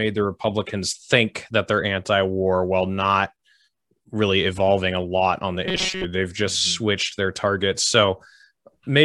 made the Republicans think that they're anti war while not really evolving a lot on the issue. They've just mm-hmm. switched their targets. So maybe